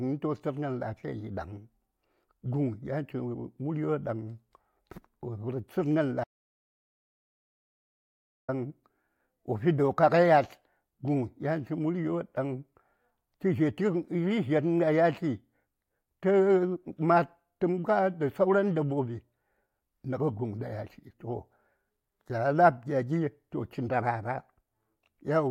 vuə to tsəgən lafiya yiɗa vuŋ guŋ yan chi muryo ɗaŋ wo vər tsən gən daŋ wo fi doka a yatl guŋ yanchi muryodaə tə dzen tə dzety gəndaŋ gənwon daŋ ci ɗa yatli tə maad təmga da sauran dabbobi nə gə guŋ ɗa yatli toh mya laab gya gin toh chi ndarara yauwa